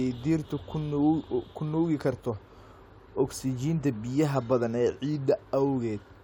dhirtu ku nuugi karto ogsijiinta biyaha badan ee ciidda awgeed.